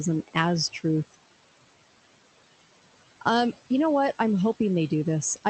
as truth. Um, you know what? I'm hoping they do this. I